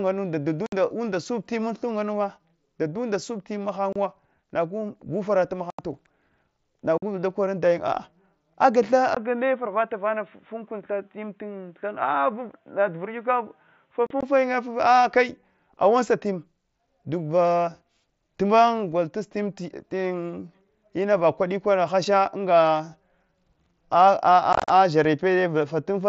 datunde sub tin antha ha nganuwa dadudda sub tin mahanwa ku da fargt yowa nagh da koran dayin a’a nefaravata funbukun in am thana ana davirduka fafuntayi fafutayin akai awansa in duba tamban gol tasta ime inava kwa dikwa hashe anga a’a azharai fatanfare